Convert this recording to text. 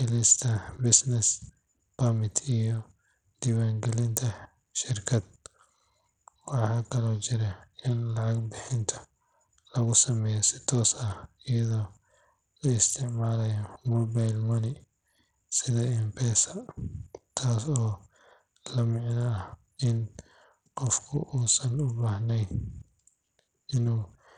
helista business permit, iyo diiwaangelinta shirkad. Waxaa kaloo jirta in lacag bixinta lagu sameeyo si toos ah iyadoo la isticmaalayo mobile money sida M-Pesa, taas oo la micno ah in qofku uusan ubaahnayn inuu